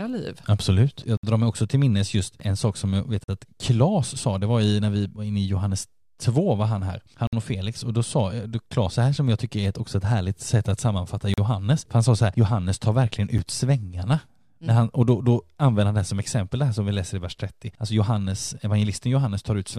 liv. Absolut. Jag drar mig också till minnes just en sak som jag vet att Klas sa, det var i, när vi var inne i Johannes två var han här, han och Felix, och då sa eh, Klas det här som jag tycker är ett, också ett härligt sätt att sammanfatta Johannes. Han sa så här, Johannes tar verkligen ut svängarna. Mm. Han, och då, då, använder han det här som exempel, det här som vi läser i vers 30. Alltså Johannes, evangelisten Johannes tar ut